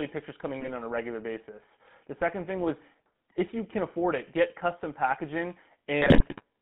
pictures coming in on a regular basis. The second thing was if you can afford it, get custom packaging and